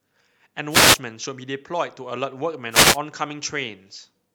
and watchmen should be deployed to alert workmen of oncoming trains